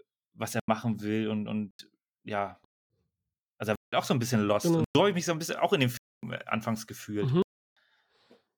was er machen will und, und ja. Also er auch so ein bisschen lost. Genau. Und so habe ich mich so ein bisschen auch in dem Film äh, anfangs gefühlt. Mhm.